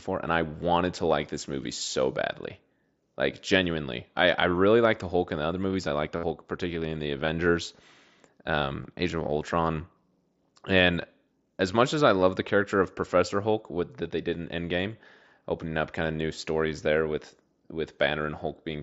before, and I wanted to like this movie so badly. Like genuinely, I, I really like the Hulk in the other movies. I like the Hulk particularly in the Avengers, um, Age of Ultron, and as much as I love the character of Professor Hulk with, that they did in Endgame, opening up kind of new stories there with with Banner and Hulk being